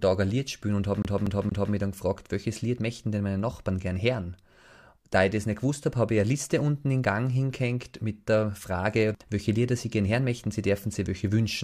Tag ein Lied spielen und habe mich dann gefragt, welches Lied möchten denn meine Nachbarn gern hören? Da ich das nicht gewusst habe, habe ich eine Liste unten in Gang hingehängt mit der Frage, welche Lieder Sie gern hören möchten, Sie dürfen sich welche wünschen.